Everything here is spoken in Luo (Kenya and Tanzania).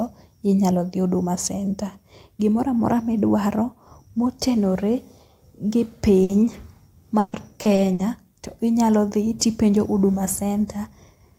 inyalo dhi Huduma Centre. Gimoramora midwaro motenore gi piny mar Kenya to inyalo dhi to ipenjo Huduma Centre